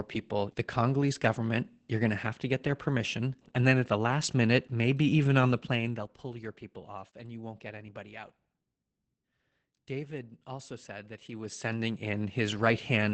people, the Congolese government, you're going to have to get their permission. And then at the last minute, maybe even on the plane, they'll pull your people off and you won't get anybody out. David also said that he was sending in his right hand